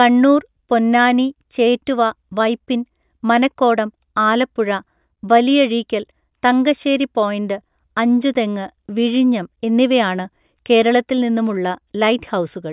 കണ്ണൂർ, പൊന്നാനി, ചേറ്റുവ, വൈപ്പിൻ, മനക്കോടം, ആലപ്പുഴ, വലിയഴീക്കൽ, തങ്കശ്ശേരിപോയിന്റ്, അഞ്ചുതെങ്ങ്, വിഴിഞ്ഞം എന്നിവയാണ് കേരളത്തിൽ നിന്നും ഉള്ള ലൈറ്റ് ഹൗസുകൾ.